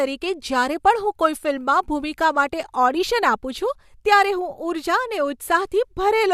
તરીકે, જ્યારે પણ હું કોઈ ફિલ્મમાં ભૂમિકા માટે ઓડિશન આપું છું ત્યારે હું ઊર્જા અને ઉત્સાહથી ભરેલો